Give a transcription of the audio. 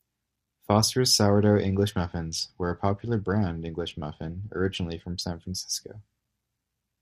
Foster's sourdough English muffins were a popular brand English muffin originally from San Francisco.